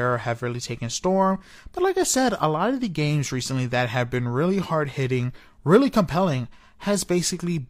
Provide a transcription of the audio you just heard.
have really taken storm. But like I said, a lot of the games recently that have been really hard hitting, really compelling, has basically